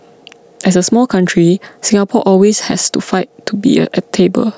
as a small country Singapore always has to fight to be at the table